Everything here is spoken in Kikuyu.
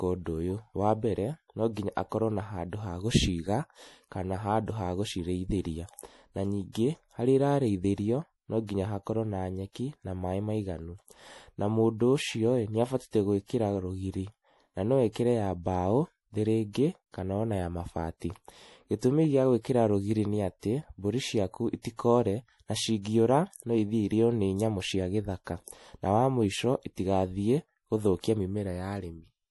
ũndũ ũyũ, wambere no nginya akorwo na handũ ha gũciga kana handũ ha gũcirĩithĩria. Na ningĩ harĩa irarĩithĩrio no nginya hakorwo na nyeki na maaĩ maiganu. Na mũndũ ũcio ĩ nĩabatie gwĩkĩra rũgiri, na no ekĩre ya mbaũ, thĩrĩngĩ kana ona ya mabati. Gĩtũmi gĩa gwĩkĩra rũgiri nĩ atĩ mbũri ciaku citikore na cingĩũra no ithiĩ cirĩyo nĩ nyamũ cia gĩthaka. Na wamũico itigathiĩ gũthũkia mĩmera ya arĩmi.